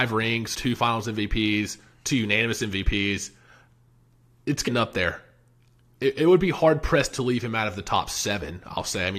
rings, two Finals MVPs, two unanimous MVPs. It's getting up there. It, it would be hard pressed to leave him out of the top seven. I'll say. I mean,